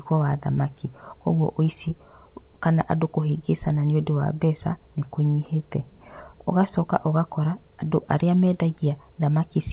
wa thamaki, kogu ũici kana andũ kũhĩngĩcana nĩũndũ wa mbeca, nĩ kũnyihĩte. Ũgacoka ũgakora andũ arĩa mendagia thamaki